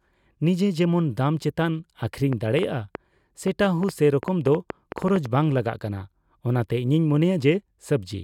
ᱱᱤᱡᱮ ᱡᱮᱢᱚᱱ ᱫᱟᱢ ᱪᱮᱛᱟᱱ ᱟᱹᱠᱷᱨᱤᱧ ᱫᱟᱲᱮᱭᱟᱜᱼᱟ ᱾ ᱥᱮᱴᱟ ᱦᱩᱸ ᱥᱮᱨᱚᱠᱚᱢ ᱫᱚ ᱠᱷᱚᱨᱚᱪ ᱵᱟᱝ ᱞᱟᱜᱟᱜ ᱠᱟᱱᱟ᱾ ᱚᱱᱟᱛᱮ ᱤᱧᱤᱧ ᱢᱚᱱᱮᱭᱟ ᱡᱮ ᱥᱚᱵᱽᱡᱤ